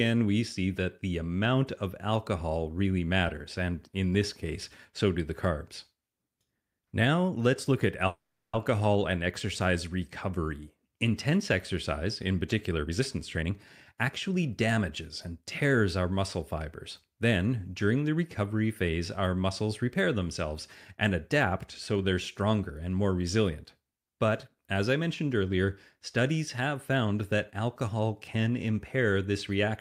again, we see that the amount of alcohol really matters, and in this case, so do the carbs. Now, let's look at alcohol and exercise recovery. Intense exercise, in particular resistance training, actually damages and tears our muscle fibers. Then, during the recovery phase, our muscles repair themselves and adapt so they're stronger and more resilient. But, as I mentioned earlier, studies have found that alcohol can impair this reaction.